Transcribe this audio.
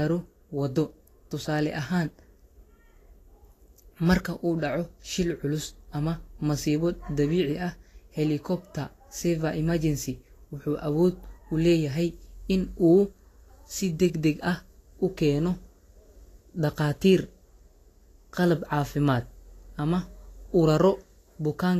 waddo. Tusaale ahaan, marka uu dhaco shil culus ama masiibo dabiici ah, helicopter saver emergency wuxuu awood u leeyahay in uu si degdeg ah u keeno dhaqaatiir, qalab caafimaad, ama u raro bukaanka